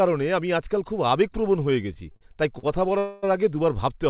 কারণে, আমি আজকাল খুব আবেগপ্রবণ হয়ে গেছি, তাই কথা বলার আগে দু'বার ভাবতে